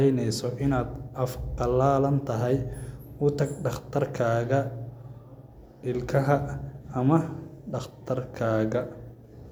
malaynayso inaad af qalalan tahay, u tag dhakhtarkaaga ilkaha ama dhakhtarkaaga.